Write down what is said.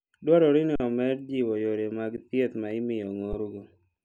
Dwarore ni omed jiwo yore mag thieth ma imiyo ong'orgo.